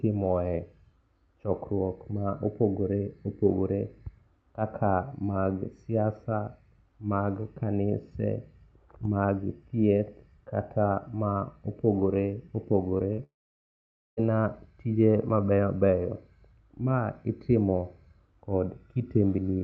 itimoe chokruok ma opogore opogore kaka mag siasa, mag kanise, mag thieth kata ma opogore opogore gin tije mabeyo beyo. Ma itimo kod kitengni